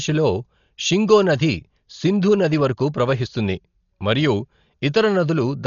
షింగో నది సింధు నది వరకు ప్రవహిస్తుంది మరియు ఇతర నదులు